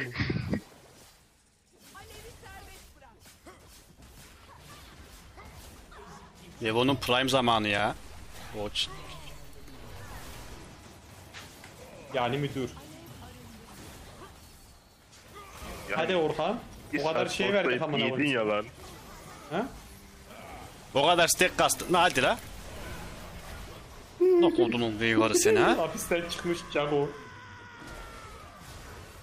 Levo'nun prime zamanı ya. Watch. Yani müdür. Yani, Hadi Orhan. Bu kadar şey verdik tamam koyayım. Yedin yalan. Ha? O kadar stack ne Hadi la. Ne odunun büyüğü seni ha? Hapisten çıkmış Jago.